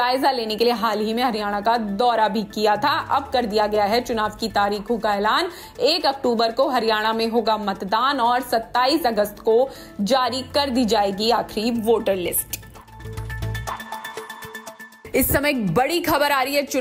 जायजा लेने के लिए हाल ही में हरियाणा का दौरा भी किया था अब कर दिया गया है चुनाव की तारीखों का ऐलान एक अक्टूबर को हरियाणा में होगा मतदान और सत्ताईस अगस्त को जारी कर दी जाएगी आखिरी वोटर लिस्ट इस समय बड़ी खबर आ रही है